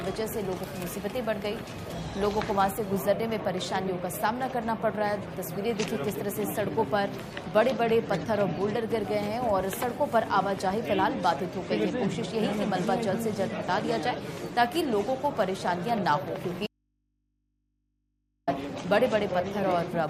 वजह से लोगों की मुसीबतें बढ़ गई लोगों को वहाँ से गुजरने में परेशानियों का सामना करना पड़ रहा है तस्वीरें देखिए किस तरह से सड़कों पर बड़े बड़े पत्थर और बोल्डर गिर गए हैं और सड़कों पर आवाजाही फिलहाल बाधित हो गई है कोशिश यही कि मलबा जल्द से जल्द हटा दिया जाए ताकि लोगों को परेशानियां ना हो क्योंकि पर बड़े बड़े पत्थर और